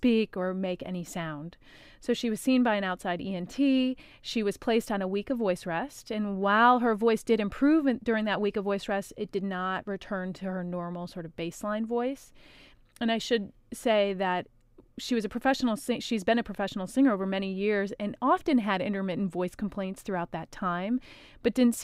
speak or make any sound. So she was seen by an outside ENT. She was placed on a week of voice rest. And while her voice did improve during that week of voice rest, it did not return to her normal sort of baseline voice. And I should say that she was a professional sing- she's been a professional singer over many years and often had intermittent voice complaints throughout that time but didn't